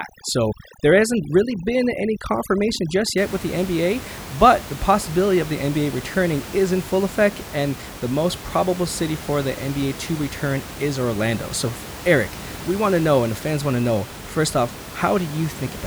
back. So there hasn't really been any confirmation just yet with the NBA, but the possibility of the NBA returning is in full effect, and the most probable city for the NBA to return is Orlando. So Eric, we want to know, and the fans want to know. First off, how do you think about